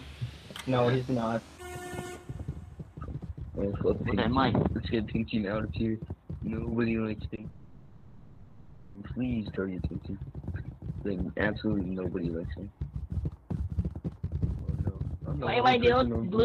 No, he's not. Let's get Tintin. Let's get out of here. Nobody likes Tintin. Please target Tintin. Like, absolutely nobody likes him. Oh, no. Why am I doing